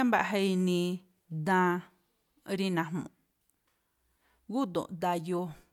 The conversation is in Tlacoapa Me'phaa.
mbaꞌja inii daan rí najmu̱ꞌ, gúꞌdo̱ꞌ daan yoo,